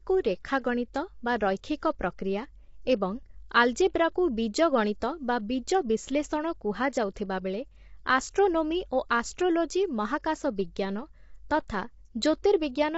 ରେଖା ଗଣିତ ବା ରୈଖିକ ପ୍ରକ୍ରିୟା ଏବଂ ଆଲ୍‌ଜେବ୍ରାକୁ ବୀଜଗଣିତ ବା ବୀଜ ବିଶ୍ଳେଷଣ କୁହାଯାଉଥିବା ବେଳେ ଆଷ୍ଟ୍ରୋନୋମି ଓ ଆଷ୍ଟ୍ରୋଲୋଜି ମହାକାଶ ବିଜ୍ଞାନ ତଥା ଜ୍ୟୋତିର୍ବିଜ୍ଞାନ